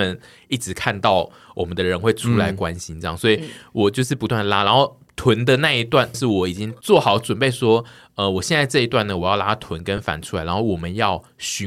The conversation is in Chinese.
们一直看到我们的人会出来关心这样，所以我就是不断的拉，然后囤的那一段是我已经做好准备说，呃，我现在这一段呢，我要拉囤跟反出来，然后我们要巡